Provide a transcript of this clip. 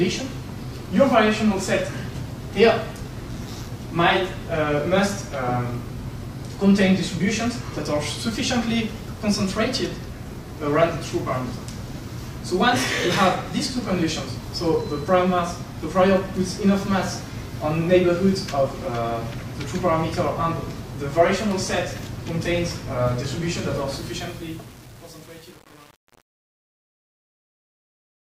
condition, your variational set here might, uh, must um, contain distributions that are sufficiently concentrated around the true parameter. So once you have these two conditions, so the prior mass, the prior puts enough mass on neighborhoods of uh, the true parameter and the variational set contains uh, distributions that are sufficiently concentrated around the, the, true parameter, then you can obtain